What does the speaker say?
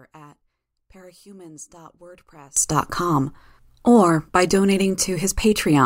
parahumans.wordpress.com or by donating to his Patreon